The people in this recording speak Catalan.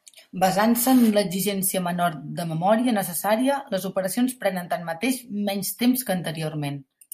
Basant-se en l'exigència menor de memòria necessària, les operacions prenen tanmateix menys temps que anteriorment.